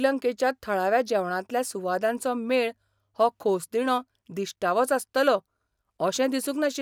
श्रीलंकेच्या थळाव्या जेवणांतल्या सुवादांचो मेळ हो खोसदिणो दिश्टावोच आसतलो अशें दिसूंक नाशिल्लें